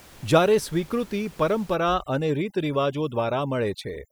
જ્યારે સ્વીકૃતિ પરંપરા અને રીતરિવાજો દ્વારા મળે છે.